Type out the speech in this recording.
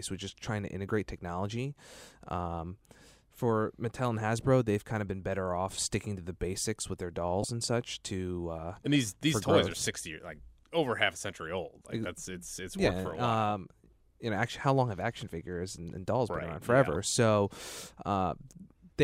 which is trying to integrate technology. Um, for Mattel and Hasbro, they've kind of been better off sticking to the basics with their dolls and such. To uh, and these these toys growth. are sixty like over half a century old. Like that's it's it's worked yeah, for a while. Um, you know, actually, how long have action figures and, and dolls right, been around? Forever. Yeah. So, uh,